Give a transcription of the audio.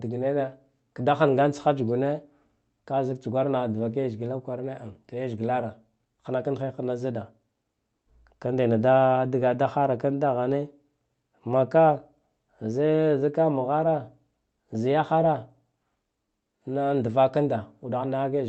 dignene kda ghangan tsugune kazik tsugwanaha duaka leshgla kwarane to leshglaro khnakanghe khanad ziɗa kandena da diga da kharkan daghane maka ze zika mghara zi yaghera nduakanda vakregla